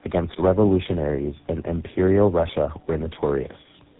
against revolutionaries in Imperial Russia were notorious.